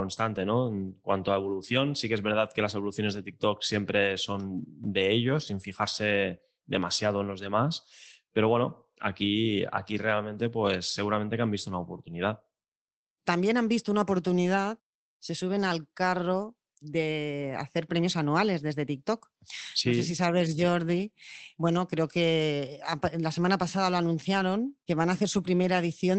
constante, ¿no? En cuanto a evolución, sí que es verdad que las evoluciones de TikTok siempre son de ellos, sin fijarse demasiado en los demás. Pero bueno, aquí, aquí realmente, pues seguramente que han visto una oportunidad. También han visto una oportunidad, se suben al carro de hacer premios anuales desde TikTok. No sé si sabes, Jordi. Bueno, creo que la semana pasada lo anunciaron, que van a hacer su primera edición